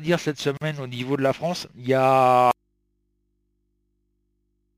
dire cette semaine au niveau de la France. Il y a,